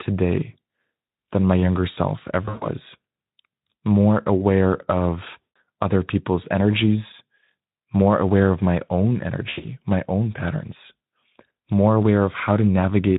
today than my younger self ever was. More aware of other people's energies, more aware of my own energy, my own patterns, more aware of how to navigate